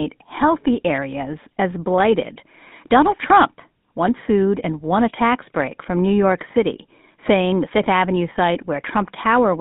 healthy areas as blighted. Donald Trump once sued and won a tax break from New York City, saying the Fifth Avenue site where Trump Tower